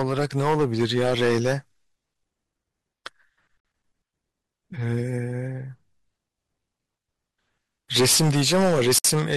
olarak ne olabilir ya R ile? Eee, resim diyeceğim ama resim